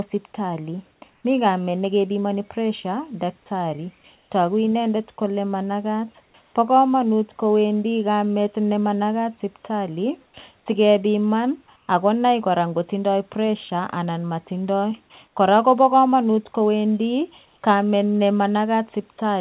siptalit. Mi kamet nekepimani pressure daktari. Togu inendet kole manakat. Bo komanut koendi kamet nemanakat siptali, sikepiman akonai kora nkotindoi pressure anan motindoi. Kora kobo komanut koendi kamet nemanakat siptali